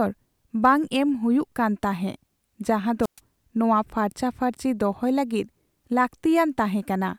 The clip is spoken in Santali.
ᱵᱟᱝ ᱮᱢ ᱦᱩᱭᱩᱜ ᱠᱟᱱ ᱛᱟᱦᱮᱸᱜ ᱡᱟᱦᱟᱸᱫᱚ ᱱᱚᱶᱟ ᱯᱷᱟᱨᱪᱟ ᱯᱷᱟᱹᱨᱪᱤ ᱫᱚᱦᱚᱭ ᱞᱟᱹᱜᱤᱫ ᱞᱟᱹᱠᱛᱤᱭᱛᱟᱦᱮᱸᱠᱟᱱᱟ ᱾